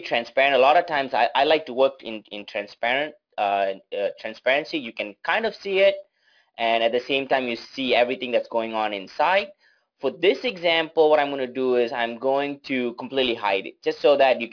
transparent. A lot of times I, I like to work in, in transparent uh, uh transparency. You can kind of see it and at the same time you see everything that's going on inside for this example, what I'm going to do is I'm going to completely hide it just so that you